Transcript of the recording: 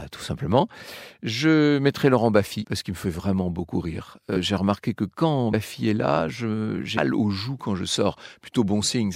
tout simplement. Je je mettrai Laurent Baffy, parce qu'il me fait vraiment beaucoup rire. Euh, j'ai remarqué que quand Baffy est là, j'ai mal aux joues quand je sors. Plutôt bon signe,